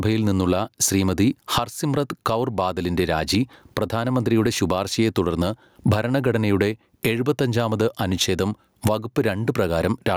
നിന്നുള്ള ശ്രീമതി ഹർസിമ്രത് കൗർ ബാദലിന്റെ രാജി, പ്രധാനമന്ത്രിയുടെ ശുപാർശയെ തുടർന്ന്, ഭരണഘടനയുടെ എഴുപത്താഞ്ചാമത് അനുഛേദം വകുപ്പ് രണ്ട് പ്രകാരം